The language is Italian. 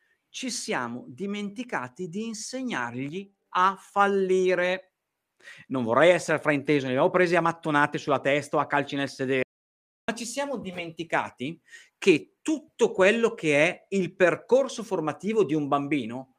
Ci siamo dimenticati di insegnargli a fallire. Non vorrei essere frainteso, ne abbiamo presi a mattonate sulla testa o a calci nel sedere, ma ci siamo dimenticati che tutto quello che è il percorso formativo di un bambino